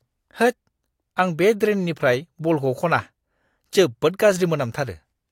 होद, आं बे ड्रेननिफ्राय बलखौ खना। जोबोद गाज्रि मोनामथारो!